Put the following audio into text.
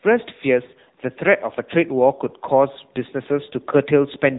expressed fears the threat of a trade war could cause businesses to curtail spending